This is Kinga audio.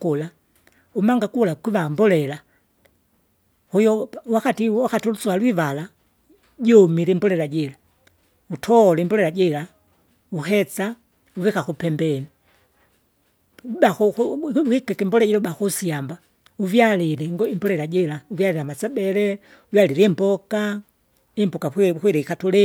kura, umanga kura kwiva mbolela, kwahiyo upa wakati wakati unswarwi ivara, juumile imbolela jira, wutole imbolele jira, wuhetsa vuvika kupembeni, piba kuku bikubika ikimbolea jiliba kusyamba, wovyalila ingo imbolele jira, uvyalile amasebele, uvyalile imboka, imboka hwehwire